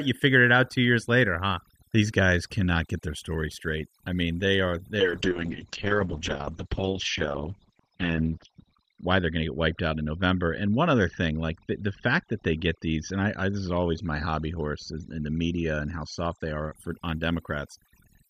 You figured it out two years later, huh? These guys cannot get their story straight. I mean, they are they are doing a terrible job. The polls show, and why they're going to get wiped out in November. And one other thing, like the, the fact that they get these, and I, I this is always my hobby horse in the media and how soft they are for on Democrats,